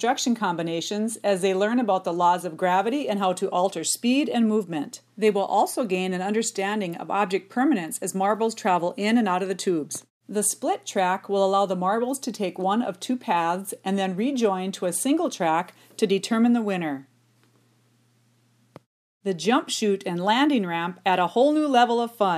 construction combinations as they learn about the laws of gravity and how to alter speed and movement. They will also gain an understanding of object permanence as marbles travel in and out of the tubes. The split track will allow the marbles to take one of two paths and then rejoin to a single track to determine the winner. The jump chute and landing ramp add a whole new level of fun.